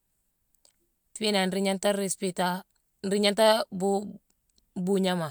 Fiinangh, nruu gnanghta rispita-nruu gnanghta buu- buugnama